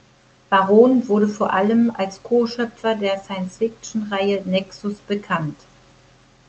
Baron wurde vor allem als Co-Schöpfer der Science-Fiction-Reihe "Nexus" bekannt.